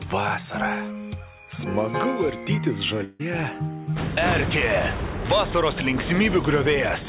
vasara. Smagu vartytis žalėje. Erkė. Vasaros linksmybių griovėjas.